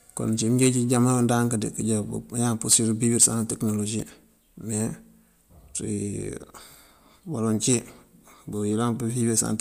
Koŋ uncí mënjeej jamano ndank dí kënjá bañaan pursirët pëwibërir saŋ tekënologi me baloŋ cí bëyëlan pëwibërir saŋ